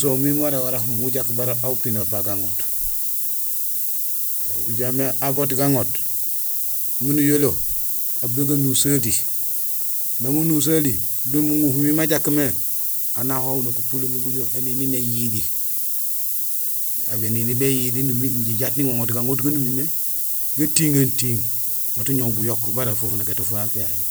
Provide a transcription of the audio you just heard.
mi muwaréén waréén mujak bala aw upinoor pa gaŋoot. Ujaam mé aw boot gaŋoot miin uyolo, aw buganusohali, nang unusoheli, muŋohumi ma jak mé aan ahu aw nak upulo mé bujoom énini néyili, éém énini béjili numiir injé jaat niŋoŋoot gaŋoot gaan umimé gatíŋeem tiiŋ, mat uñoow buyook bara fufunak étufunak yayu.